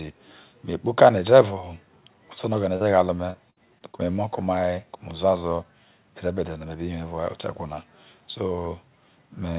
kpoho ukane devo ho but oghe neje ghale ome oke ome eno ke ome ayeivazo me te be je ro uzuazo me be ro goo so me